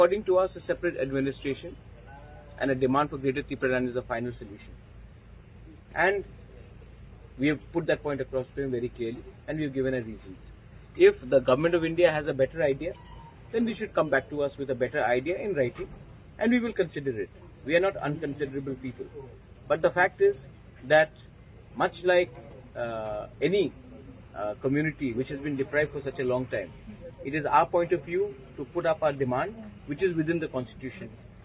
according to us, a separate administration and a demand for Greater Tipraland is the final solution. And we have put that point across to him very clearly and we have given our reasons. If the government of India has a better idea, then they should come back to us with a better idea in writing and we will consider it. We are not unconsiderable people. But the fact is that much like uh, any uh, community which has been deprived for such a long time, it is our point of view to put up our demand which is within the constitution.